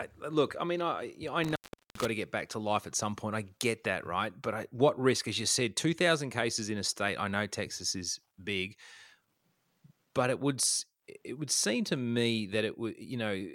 Uh, look, I mean, I I to get back to life at some point. I get that, right? But I, what risk, as you said, two thousand cases in a state? I know Texas is big, but it would it would seem to me that it would, you know,